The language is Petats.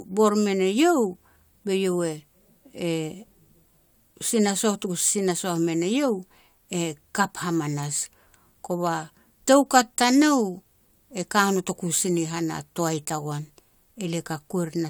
bor mein eiau, be eiau e-e, sinasoh tuku sisinasoh mein eiau e kap hamanas. Kova toukat tanou, e ka notoku sina han a toai tagoan, elia ka kuer na